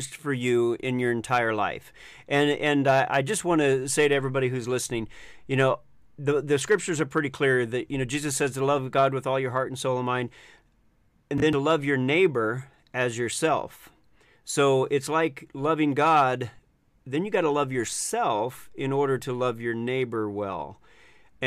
for you in your entire life. And and I just want to say to everybody who's listening, you know, the the scriptures are pretty clear that you know Jesus says to love God with all your heart and soul and mind, and then to love your neighbor as yourself. So it's like loving God, then you got to love yourself in order to love your neighbor well.